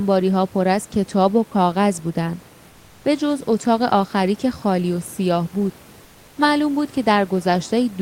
انباری ها پر از کتاب و کاغذ بودند. به جز اتاق آخری که خالی و سیاه بود معلوم بود که در گذشته